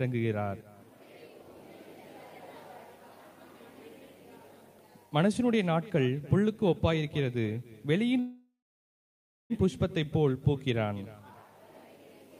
இறங்குகிறார் மனுஷனுடைய நாட்கள் புல்லுக்கு ஒப்பாயிருக்கிறது வெளியின் புஷ்பத்தை போல் போக்கிறான்